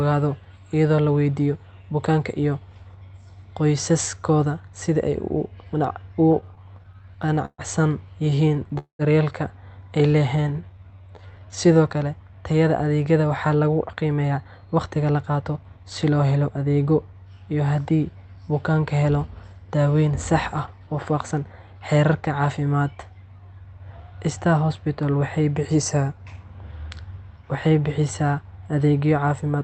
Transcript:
ogaado iyada oo la weydiiyo bukaanka iyo qoysaskooda sida ay ugu qanacsan yihiin daryeelka ay heleen. Sidoo kale, tayada adeegyada waxaa lagu qiimeeyaa waqtiga la qaato si loo helo adeeg, iyo haddii bukaanku helaan daaweyn sax ah oo waafaqsan xeerarka caafimaadka. Star Hospital waxay bixisaa adeegyo caafimaad